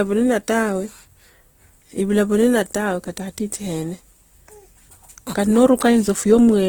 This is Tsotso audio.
bulina tawi, ebula bulina tawi kata khatiti khene, kata naruka inso fu ya mwene